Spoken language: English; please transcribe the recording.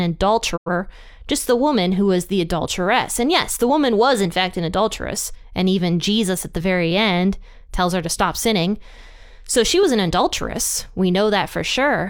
adulterer, just the woman who was the adulteress. And yes, the woman was in fact an adulteress, and even Jesus at the very end tells her to stop sinning. So she was an adulteress. We know that for sure.